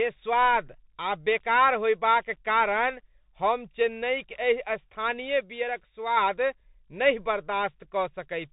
बेस्वाद आ बेकार होएबाक कारण हम चेन्नइक एहि स्थानीय बियरक स्वाद नहि बर्दास्त कऽ सकैत